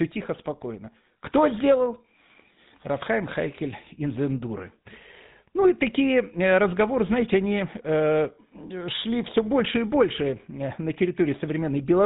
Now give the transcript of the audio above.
тихо, спокойно. Кто сделал? Рафхайм Хайкель Инзендуры. Ну и такие э, разговоры, знаете, они э, шли все больше и больше э, на территории современной